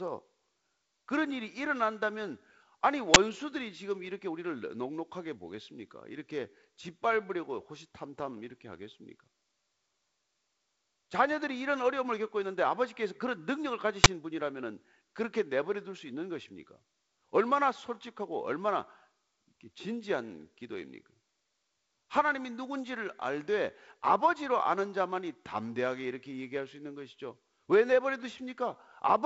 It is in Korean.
그런 일이 일어난다면 아니 원수들이 지금 이렇게 우리를 넉넉하게 보겠습니까? 이렇게 짓밟으려고 호시탐탐 이렇게 하겠습니까? 자녀들이 이런 어려움을 겪고 있는데 아버지께서 그런 능력을 가지신 분이라면 그렇게 내버려 둘 수 있는 것입니까? 얼마나 솔직하고 얼마나 진지한 기도입니까? 하나님이 누군지를 알되 아버지로 아는 자만이 담대하게 이렇게 얘기할 수 있는 것이죠. 왜 내버려 두십니까?